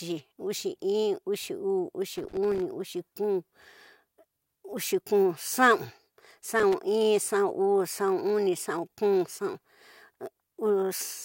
uxiɨ, uxi uu, uxi uni, uxi kiɨ, xa'aun xa'aunɨ, xa'un uu, xa'anuni,